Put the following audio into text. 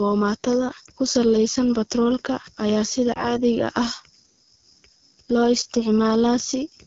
boomaatada ku salaysan batroolka ayaa sida caadiga ah loo isticmaalaa si